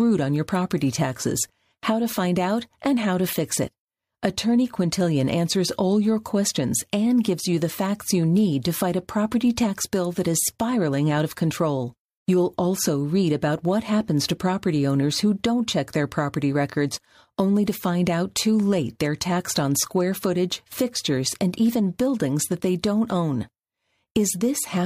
on Your Property Taxes? How to Find Out and How to Fix It. Attorney Quintilian answers all your questions and gives you the facts you need to fight a property tax bill that is spiraling out of control. You'll also read about what happens to property owners who don't check their property records, only to find out too late they're taxed on square footage, fixtures, and even buildings that they don't own. Is this